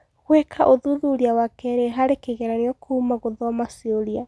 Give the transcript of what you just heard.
Gũĩka ũthuthuria wa keerĩ harĩ kĩgeranio kuuma gũthoma ciũria